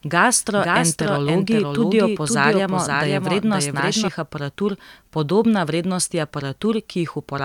Gastroenterologi tudi opozarjamo, da je vrednost naših aparatur podobna vrednosti aparatur, ki jih